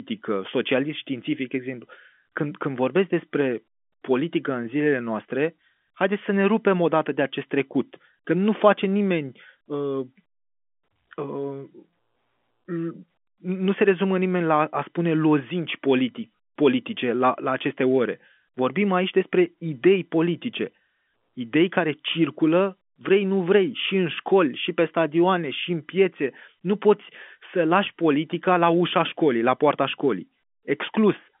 politică, socialist științific, exemplu. Când, când vorbesc despre politică în zilele noastre, haideți să ne rupem odată de acest trecut, că nu face nimeni uh, uh, nu se rezumă nimeni la a spune lozinci politic, politice la, la aceste ore. Vorbim aici despre idei politice, idei care circulă Vrei, nu vrei, și în școli, și pe stadioane, și în piețe, nu poți să lași politica la ușa școlii, la poarta școlii. Exclus.